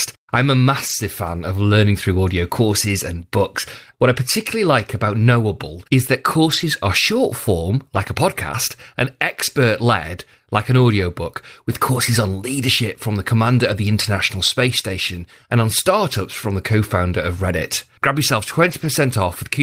I'm a massive fan of learning through audio courses and books. What I particularly like about Knowable is that courses are short form, like a podcast, and expert led, like an audiobook, with courses on leadership from the commander of the International Space Station and on startups from the co founder of Reddit. Grab yourself 20% off with